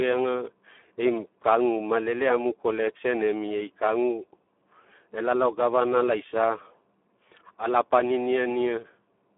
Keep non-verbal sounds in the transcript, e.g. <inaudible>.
keaguega, ei kagu malele amui <unintelligible> emia, ei kagu elalao <unintelligible> laisa, ala paniniania.